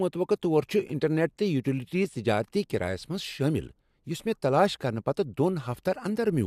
متوقع طور چھ انٹرنیٹ تہٕ یوٹیلیٹیز تجٲرتی کرایس منٛز شٲمل یس مےٚ تلاش کرنہٕ پتہٕ دۄن ہفتن اندر